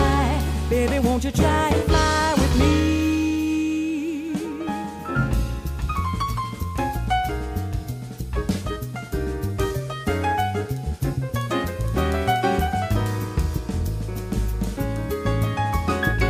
baby? Won't you try and fly with me?